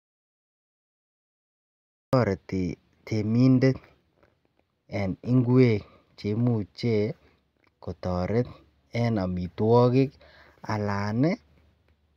toreti temindet en ingwek che muche kotoret en amitwogik anan